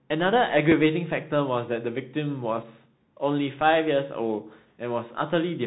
another aggravating factor was that the victim was only five years old and was utterly